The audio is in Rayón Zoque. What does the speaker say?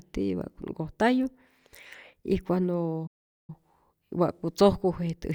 tiyä wa'ku't nkojtayu, y cuando wa'ku tzojku jetä